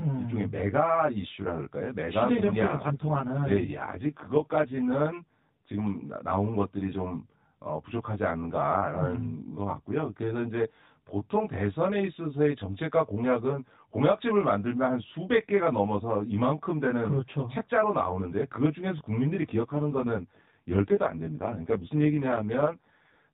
음. 일종의 메가 이슈라 그럴까요? 메가 시대 정치를 관통하는. 네, 예, 아직 그것까지는 지금 나온 것들이 좀 어, 부족하지 않는가라는 음. 것 같고요. 그래서 이제 보통 대선에 있어서의 정책과 공약은 공약집을 만들면 한 수백 개가 넘어서 이만큼 되는 그렇죠. 책자로 나오는데 그것 중에서 국민들이 기억하는 거는 1 0개도안 됩니다. 그러니까 무슨 얘기냐 하면